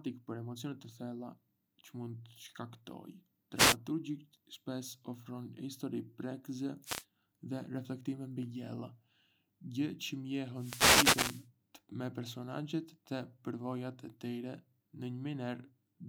për emocionet e thella çë mund të shkaktojë. Dramaturgjit shpesh ofrojnë histori prekëse dhe reflektime mbi gjella, gjë çë më lejon të lidhem me personazhet dhe përvojat e tyre në një mënyrë